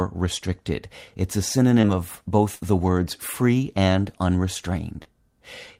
restricted. It's a synonym of both the words free and unrestrained.